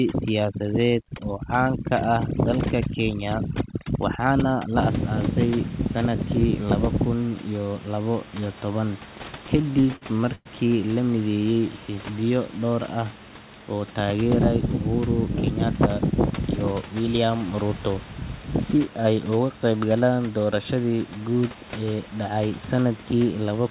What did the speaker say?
siyaasadeed oo caan ka ah dalka Kenya, waxaana la aas-aasay sanadkii laba kun iyo labo iyo toban, kadib markii la mideeyay xisbiyo dhowr ah oo taageeray Uhuru Kenyatta iyo William Ruto si ay uga qeyb galaan doorashadii guud ee dhacay sanadkii laba